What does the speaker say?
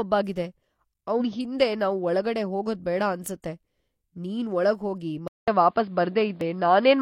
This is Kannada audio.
ಮಬ್ಬಾಗಿದೆ. ಅವ್ನ್‌ ಹಿಂದೆ ನಾವು ಒಳ್ಗಡೆ ಹೋಗೋದ್ಬೇಡ ಅನ್ಸತ್ತೆ. ನೀನ್ ಒಳಗ್ ಹೋಗಿ ಮತ್ತೆ ವಾಪಸ್‌ ಬರ್ದೇ ಇದ್ರೆ ನಾನೇನ್‌